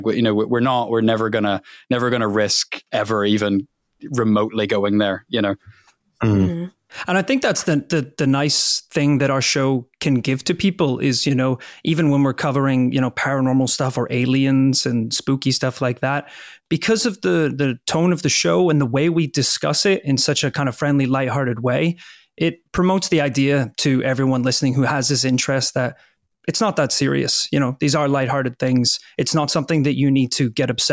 you know, we're not we're never gonna never gonna risk ever even remotely going there, you know. Mm. And I think that's the, the, the nice thing that our show can give to people is, you know, even when we're covering, you know, paranormal stuff or aliens and spooky stuff like that, because of the the tone of the show and the way we discuss it in such a kind of friendly, lighthearted way, it promotes the idea to everyone listening who has this interest that it's not that serious. You know, these are lighthearted things. It's not something that you need to get obsessed